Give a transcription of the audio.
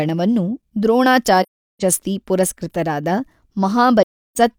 ದ್ರೋಣಾಚಾರ್ಯ ಪ್ರಶಸ್ತಿ ಪುರಸ್ಕೃತರಾದ ಮಹಾಬಲಿ